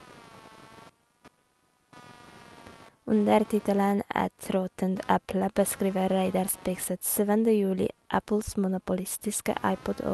Under tittelen «Et råttent eple» beskriver Reidar Spigseth 7. juli Apples monopolistiske iPod-